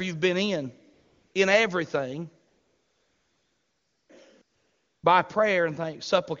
you've been in, in everything, by prayer and thank, supplication